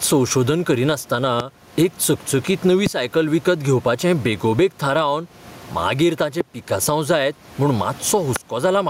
संशोधन करिनासतना एक चकचकीत नवी सायकल विकत घेवपाचें बेगोबेग थारावन मागीर ताचें पिकासांव जायत म्हूण मातसो हुसको जाला